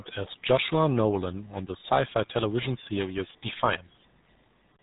as Joshua Nolan on the Syfy television series "Defiance".